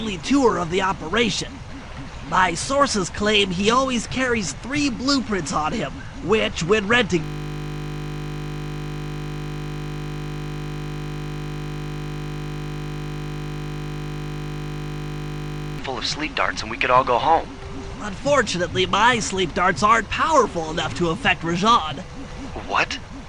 tour of the operation. My sources claim he always carries three blueprints on him, which, when read together, full of sleep darts and we could all go home. Unfortunately, my sleep darts aren't powerful enough to affect Rajan. What?